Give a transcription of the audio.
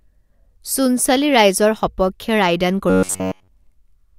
চূনচালি ৰাইজৰ সপক্ষে ৰায়দান কৰিছে